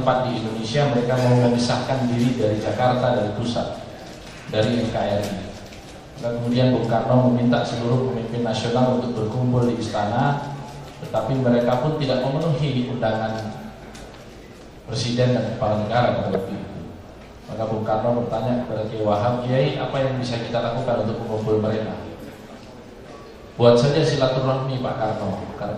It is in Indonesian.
tempat di Indonesia mereka mau memisahkan diri dari Jakarta dari pusat dari NKRI dan kemudian Bung Karno meminta seluruh pemimpin nasional untuk berkumpul di istana, tetapi mereka pun tidak memenuhi undangan presiden dan kepala negara pada waktu itu. Maka Bung Karno bertanya kepada Kiai Wahab, Kiai apa yang bisa kita lakukan untuk mengumpul mereka? Buat saja silaturahmi Pak Karno,